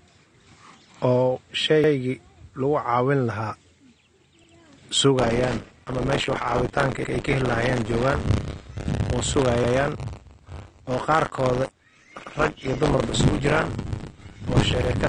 oo sheygi lugucawini laha sugayan ama meeshi cawitanka ey kaheli lahayen jogan oo sugayn oo qarkoda rag iyo dumar iskugujiran oo sheko dhexdoda